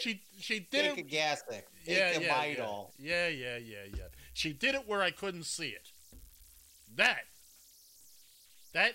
She she did take it. a gas. Take yeah, a yeah, vital. Yeah. yeah, yeah, yeah, yeah. She did it where I couldn't see it. That. That